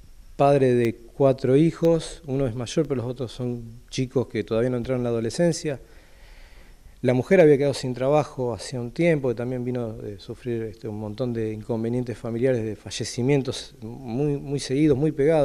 padre de cuatro hijos, uno es mayor, pero los otros son chicos que todavía no entraron en la adolescencia. La mujer había quedado sin trabajo hacía un tiempo, que también vino a sufrir este, un montón de inconvenientes familiares, de fallecimientos muy, seguidos, muy pegados.